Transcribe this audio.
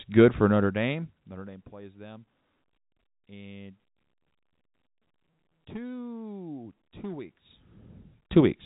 good for Notre Dame. Notre Dame plays them in two, two weeks. Two weeks.